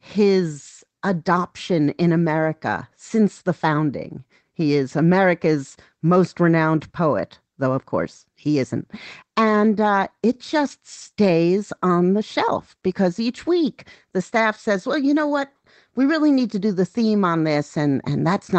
his adoption in America since the founding. He is America's most renowned poet, though, of course, he isn't. And uh, it just stays on the shelf because each week the staff says, well, you know what? We really need to do the theme on this, and, and that's